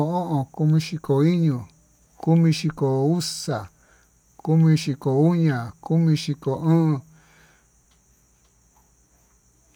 o'on, koxhiko iño, komixhiko uxa, komixhiko uña, komixhiko óón,